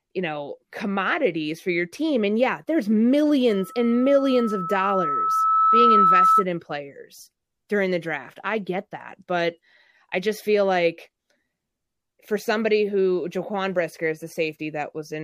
you know commodities for your team and yeah there's millions and millions of dollars being invested in players during the draft i get that but i just feel like for somebody who Jaquan Brisker is the safety that was in